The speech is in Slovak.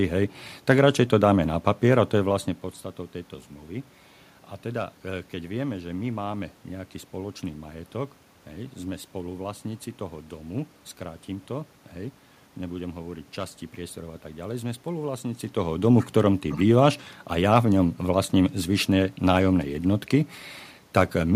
hej. Tak radšej to dáme na papier a to je vlastne podstatou tejto zmluvy. A teda, e, keď vieme, že my máme nejaký spoločný majetok, hej, sme spoluvlastníci toho domu, skrátim to, hej, nebudem hovoriť časti priestorov a tak ďalej, sme spoluvlastníci toho domu, v ktorom ty bývaš a ja v ňom vlastním zvyšné nájomné jednotky, tak